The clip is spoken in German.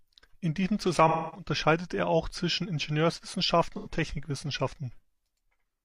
In diesem Zusammenhang unterscheidet er auch zwischen Ingenieurswissenschaften und Technikwissenschaften.